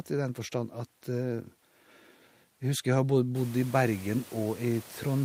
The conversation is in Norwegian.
i den forstand at jeg husker jeg har bo bodd i Bergen og i